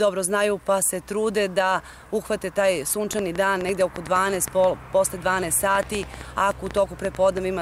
dobro znaju, pa se trude da uhvate taj sunčani dan negde oko 12, pol, posle 12 sati, ako u toku prepodnev ima